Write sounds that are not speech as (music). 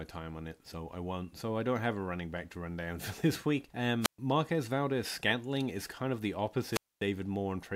time on it, so I won't. So I don't have a running back to run down (laughs) for this week. Um, Marquez Valdes-Scantling is kind of the opposite David more on